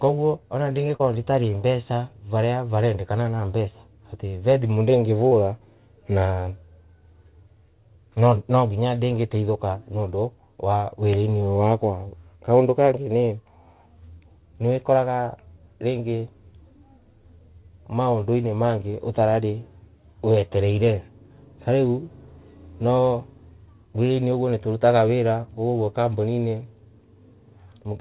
Koguo ona ndingikorwo nditari mbeca varia varendekana na mbeca ati ve thimu ndingivura na no nginya ndangateithoka nondo wa kawairaina oyo wakwa kaondo kangay nay, noikaga; rangay mondoina mangay otarari wetereire tarau no wirana uguo niturutaga wira kuria oguo kambonina